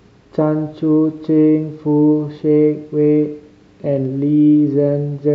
Chan Chun Sing Fock Siew Wah and Lee Zhen